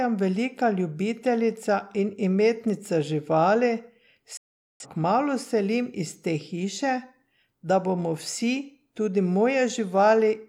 velika ljubiteljica in imetnica živali, kmalu selim iz te hiše, da bomo vsi, tudi moje živali,